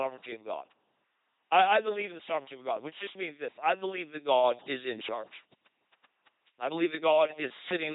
sovereignty of God. I, I believe in the sovereignty of God, which just means this I believe that God is in charge. I believe that God is sitting